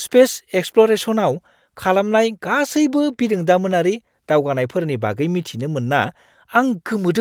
space एक्सप्ल'रेसनआव खालामनाय गासैबो बिरोंदामिनारि दावगानायफोरनि बागै मिथिनो मोनना आं